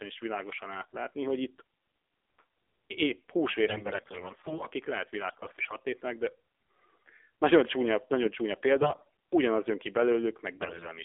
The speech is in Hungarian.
és világosan átlátni, hogy itt épp húsvér emberekről van szó, akik lehet is atléták, de nagyon csúnya, nagyon csúnya példa, ugyanaz jön ki belőlük, meg belőlem